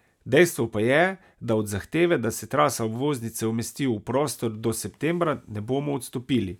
Dejstvo pa je, da od zahteve, da se trasa obvoznice umesti v prostor do septembra, ne bomo odstopili.